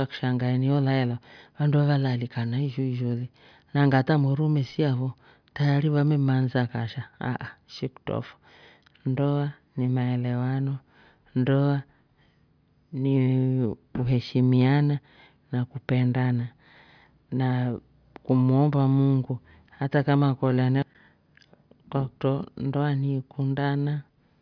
akakushangaeni ulale lau vandu va valealikana isho isho le nanaga hata mwerii ume sia fo tayari vameme ansa kasha ah ah shikutro fo ndoa ni maelewano, ndoa nii- i kuheshimiana nakupendana na kumuomba mungu hata kama kolya na kwakutro ndoa ni ikundana,